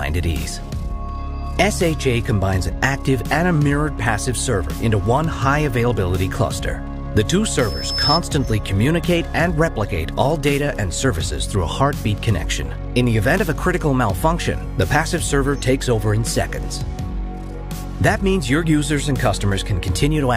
at ease. SHA combines an active and a mirrored passive server into one high availability cluster. The two servers constantly communicate and replicate all data and services through a heartbeat connection. In the event of a critical malfunction, the passive server takes over in seconds. That means your users and customers can continue to